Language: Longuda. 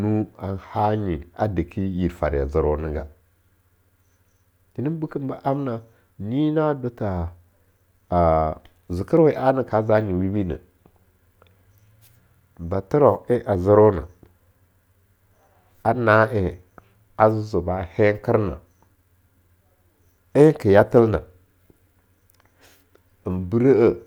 nuan han nye a daki yir far ya a zerwonega, bikam amna, nyi na do tha a zerkewe ana kaza nyi wibi neh, batheran en azer wona ar na en a zeo ba henker na, en ke yathel na, en bre'e